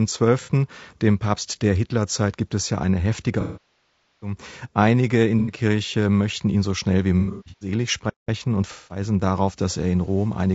XII., dem Papst der Hitlerzeit, gibt es ja eine heftige Einige in Kirche möchten ihn so schnell wie möglich selig sprechen Verbrechen und verweisen darauf, dass er in Rom einige